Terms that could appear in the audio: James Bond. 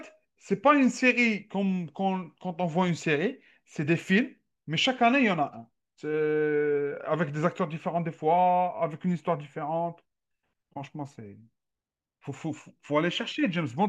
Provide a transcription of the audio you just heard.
c'est pas une série comme quand, quand on voit une série, c'est des films, mais chaque année, il y en a un. C'est- Avec des acteurs différents des fois, avec une histoire différente. Franchement, c'est... Faut, faut, faut, faut aller chercher. James Bond,